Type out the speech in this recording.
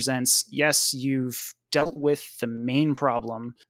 represents yes, you've dealt with the main problem,